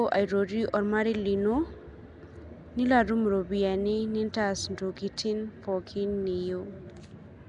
aitoti ormarei lino, nilo atum iropiani nintaas ntokitin pookin niyeu.